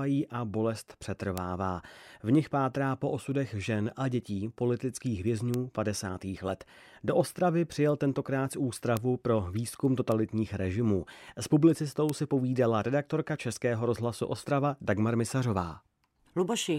a bolest přetrvává. V nich pátrá po osudech žen a dětí politických vězňů 50. let. Do Ostravy přijel tentokrát z Ústravu pro výzkum totalitních režimů. S publicistou si povídala redaktorka Českého rozhlasu Ostrava Dagmar Misařová. Luboši,